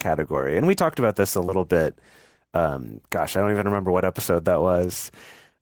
category. And we talked about this a little bit. Um, gosh, I don't even remember what episode that was.